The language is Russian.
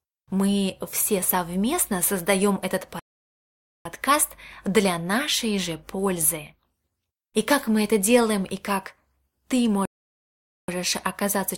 мы все совместно создаем этот подкаст для нашей же пользы. И как мы это делаем, и как ты можешь оказаться